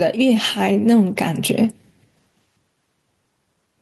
得越嗨那种感觉。